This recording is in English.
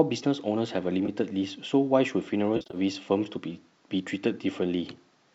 business owners have A limited lease so why should funeral services firms to be be treated differently